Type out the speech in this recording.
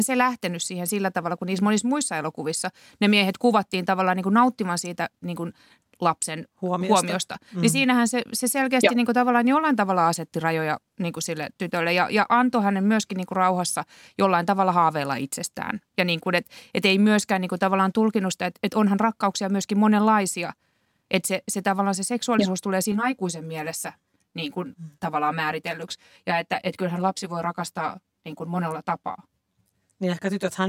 se lähtenyt siihen sillä tavalla, kun niissä monissa muissa elokuvissa ne miehet kuvattiin tavallaan niin kuin nauttimaan siitä niin kuin lapsen huomiosta, huomiosta. Niin mm. niin siinähän se, se selkeästi niinku niin kuin tavallaan jollain tavalla asetti rajoja niin kuin sille tytölle ja, ja antoi hänen myöskin niin kuin rauhassa jollain tavalla haaveilla itsestään. Ja niin kuin, et, et ei myöskään niin kuin tavallaan tulkinut sitä, että et onhan rakkauksia myöskin monenlaisia, että se, se tavallaan se seksuaalisuus ja. tulee siinä aikuisen mielessä niin kuin mm. tavallaan määritellyksi ja että et kyllähän lapsi voi rakastaa niin kuin monella tapaa. Niin ehkä tytöthän